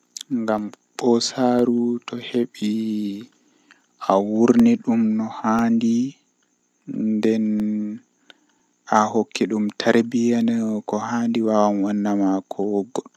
do